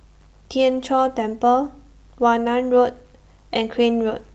Tien Chor Temple Warna Road and Crane Road